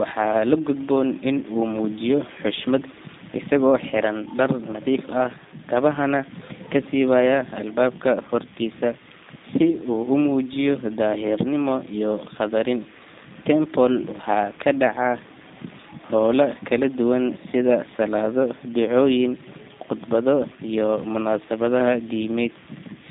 waxaa la gudboon in uu muujiyo xushmad, isagoo xiran dhar nadiif ah, kabahana ka siibaya albaabka hortiisa, si uu u muujiyo daahirnimo iyo qadarin. Temple waxaa ka dhaca hawlo kala duwan sida salaado, ducooyin, qudbado iyo munaasabadaha diimeed.